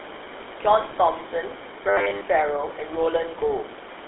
John Thomson Brian Farrell and Roland Goh